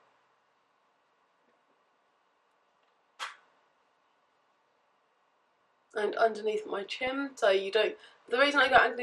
and underneath my chin so you don't the reason I go underneath